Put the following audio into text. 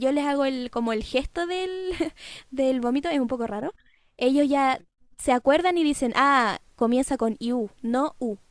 yo les hago el, como el gesto del, del vómito, es un poco raro, ellos ya se acuerdan y dicen, ah, comienza con you, no u.